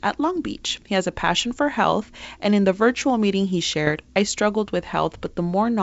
at Long Beach. He has a passion for health, and in the virtual meeting he shared, I struggled with health, but the more